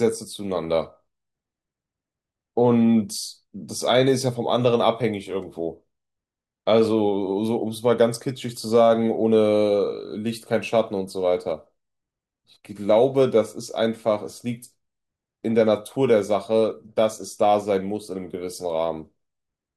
zueinander. Und das eine ist ja vom anderen abhängig irgendwo. Also, so, um es mal ganz kitschig zu sagen, ohne Licht kein Schatten und so weiter. Ich glaube, das ist einfach, es liegt in der Natur der Sache, dass es da sein muss in einem gewissen Rahmen.